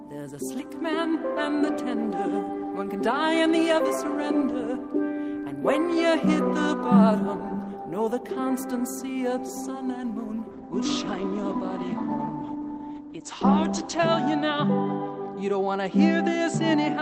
There's a slick man and the tender one can die and the other surrender. And when you hit the bottom, know the constancy of sun and moon will shine your body home. It's hard to tell you now, you don't wanna hear this anyhow.